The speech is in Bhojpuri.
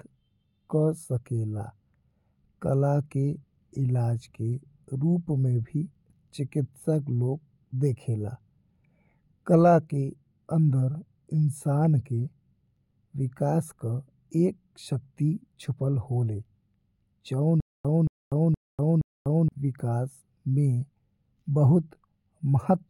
का सकेला कला के इलाज के रूप में भी चिकिस्तक लोग देखेला। कला के अंदर इंसान के विकास का एक शक्ति छुपल होले जौन विकास में बहुत